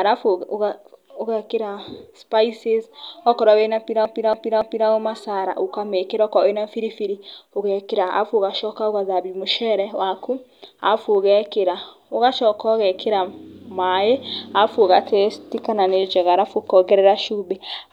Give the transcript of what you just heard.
arabu ũgekĩra spices akorwo wĩna pilau masala ũkamĩkĩra akorwo wĩna biribiri ũgekĩra arabu ũgacoka ũgathambia mũcere waku arabu ũgekĩra, arabu ũgacoka ũgekĩra maaĩ arabu ũga taste kana nĩ njega ,arabu ũkongerera cumbĩ